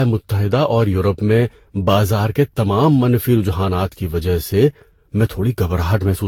متحدہ اور یورپ میں بازار کے تمام منفی رجحانات کی وجہ سے میں تھوڑی گھبراہٹ محسوس